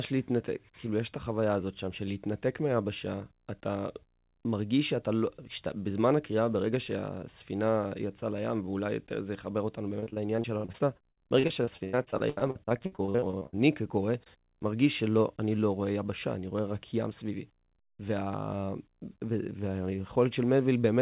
להתנתק, כאילו יש את החוויה הזאת שם של להתנתק מהיבשה, אתה מרגיש שאתה לא... שאתה, בזמן הקריאה, ברגע שהספינה יצאה לים, ואולי יותר זה יחבר אותנו באמת לעניין של המסע, ברגע שהספינה יצאה לים, אתה כקורא, או אני כקורא, מרגיש שלא, אני לא רואה יבשה, אני רואה רק ים סביבי. וה... וה... והיכולת של מלוויל באמת